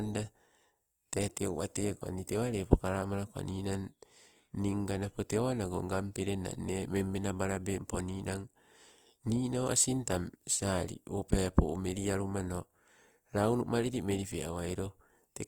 tee teu wate go nii tewa lepo kalamalako ninang ninnga tewo ngan pelen na nne memmena balabempo ninang. Nino asing tang sali oh pepo meli alumano, launu malili melipe awa elo